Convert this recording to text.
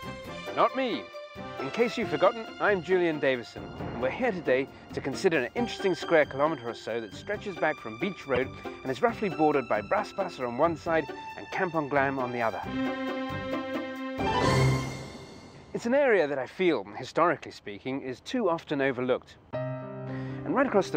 Not me. In case you've forgotten, I'm Julian Davison, and we're here today to consider an interesting square kilometre or so that stretches back from Beach Road and is roughly bordered by Bras Basah on one side and Kampong Glam on the other. It's an area that I feel, historically speaking, is too often overlooked. And right across the